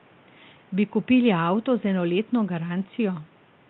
Bi kupili avto z enoletno garancijo?